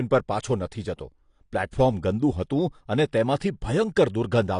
પર પાછો નથી જતો. પ્લેટફોર્મ ગંદુ હતું અને તેમાંથી ભયંકર દુર્ગંધ